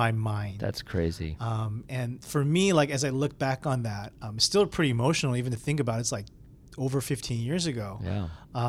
mind. That's crazy. Um, and for me, like as I look back on that, I'm um, still pretty emotional even to think about. It. It's like over 15 years ago. Yeah.